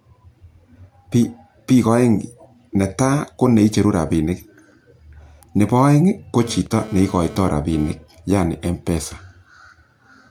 Pik aeng' , ne tai ko ne icheru rapinik. Nepo aeng' i, ko chito ne ikaitai rapinik yani Mpesa.